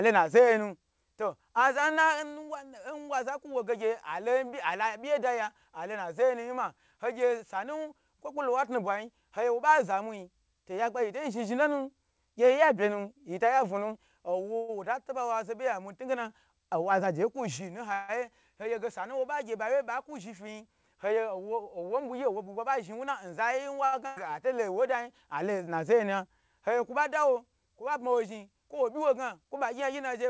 alo na ze yei nu aza na nwa wana nwa zaku wo ge alo na ze yiyi nu ge ala byi yeda ya alo za yi ye yinma oye sanu kwoku lowa tnu bwa yi, hei wo ba zamwi to oya gbagyi yito zhni zhni bnu gye ya bye nu yita ye vu nu owo wo tatabawa zo be ye amwi nhngena owa zaje ku zhi nu haya sanu wa ba gye ba wyu ba ku zhi fi oye owo bwi gyi owo bugba ba zhni wuna nza yi nwa gnage ato lo wodai alonana ogye kwo ba dawo kwo ba bma wo zhni kwo wo byi wo gna kwo ba gyi yan gyi najeyi